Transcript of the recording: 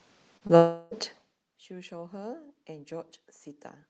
Lambert Siew Shaw Her and George Sita